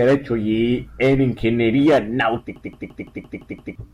Derecho y en Ingeniería Náutica.